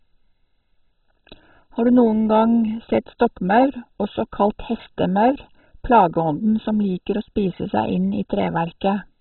Har du noen gang sett stokkmaur, også kalt hestemaur, plageånden som liker å spise seg inn i treverket?